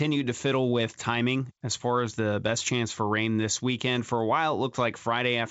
continued to fiddle with timing as far as the best chance for rain this weekend. For a while, it looked like Friday